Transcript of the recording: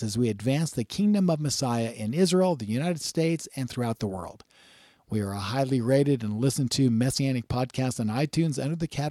as we advance the kingdom of Messiah in Israel, the United States, and throughout the world. We are a highly rated and listened to messianic podcast on iTunes under the